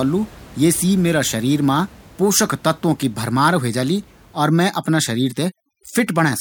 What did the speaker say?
करलू। ये से मेरा शरीर मा पोषक तत्वों की भरमार ह्वे जाली। और मैं अफणा शरीर थें फिट बणे